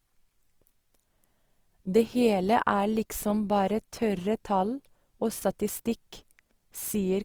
Det hele er liksom bare tørre tall og statistikk, sier